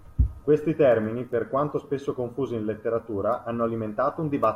Questi termini, per quanto spesso confusi in letteratura, hanno alimentato un dibattito